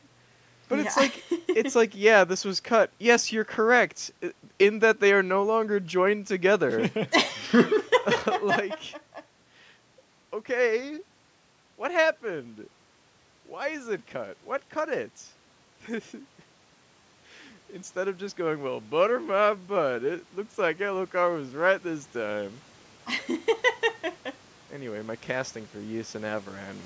But yeah. it's like it's like yeah, this was cut. Yes, you're correct in that they are no longer joined together. like okay, what happened? Why is it cut? What cut it? Instead of just going, well, butter my butt. It looks like Yellow Car was right this time. anyway, my casting for Yeast and Avaran